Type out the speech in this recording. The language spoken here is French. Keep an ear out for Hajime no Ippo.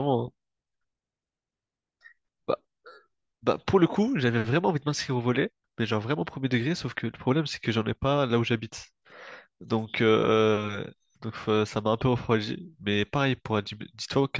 clairement. hein. Bah, bah pour le coup, j'avais vraiment envie de m'inscrire au volet, mais genre vraiment premier degré, sauf que le problème c'est que j'en ai pas là où j'habite. Donc euh, donc euh, ça m'a un peu refroidi, mais pareil pour Hajime, dis-toi